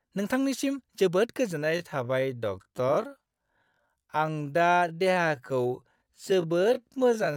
नोंथांनिसिम जोबोद गोजोन्नाय थाबाय, डक्टर! आं दा देहाखौ जोबोद मोजांसिन